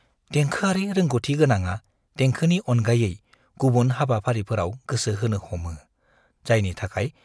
देंखोआरि रोंग'थि गोनाङा देंखोनि अनगायै गुबुन हाबाफारिफोराव गोसो होनो हमो, जायनि थाखाय